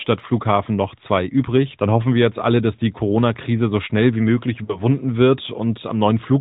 Hauptstadtflughafen noch zwei übrig. Dann hoffen wir jetzt alle, dass die Corona-Krise so schnell wie möglich überwunden wird und am neuen